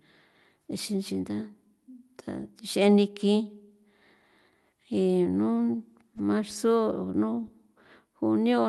nexin xinda tha texeni kin jenun marzo nu junio,